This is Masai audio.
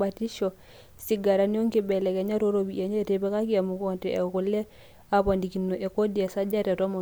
enkibatisha, isigarani o nkibelekeny ooropiyiani, etipikaki emukate okule eponakinoto e kodi esajati e tomon